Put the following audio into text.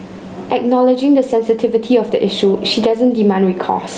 acknowledging the sensitivity of the issue she doesn't demand recourse